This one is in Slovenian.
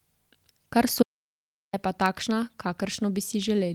Kar ne pa takšna, kakršno bi si želeli.